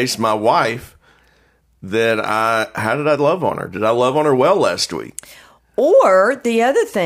my wife, that I how did I love on her? Did I love on her well last week? Or the other